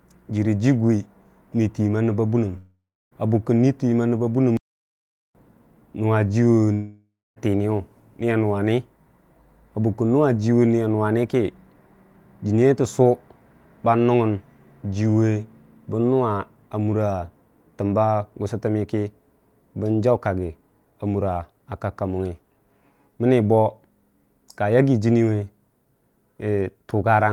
jii re jiguwi nutən yən a nəbba bunəm a bukka nyang nuwa jiwa tənni jənni yaiye təssu ba nugəm jəw bən nuwa təm ba gusətəmmi kə bən jau kaggə məm ba ka yaggi jənniwe tugarang